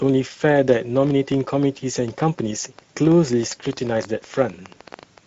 only fair that nominating committees and companies closely scrutinise that front